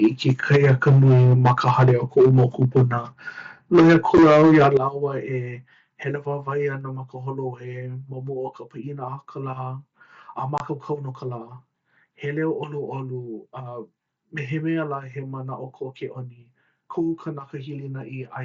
i ke kakahiaka nui ma ka hale o koʻu mau kūpuna lohe akula au iā lāua e hele wāwae ʻana ma ka holoē ma mua o ka piʻina a ka lā a mākaukau no ka lā. he leo ʻoluʻolu uh me he mea lā he manaʻo ko ke ʻoni, kohu kanaka hilinaʻi aia